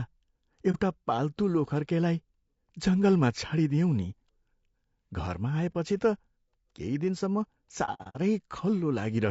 एउटा पाल्तु लोथर्केलाई जङ्गलमा छाडिदियौँ नि। घरमा आएपछि त केही दिनसम्म साह्रै खल्लो लागिरह्यो।